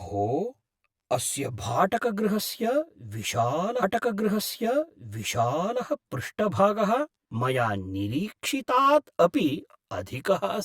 अहो! अस्य भाटकगृहस्य विशालः पृष्ठभागः मया निरीक्षितात् अपि अधिकः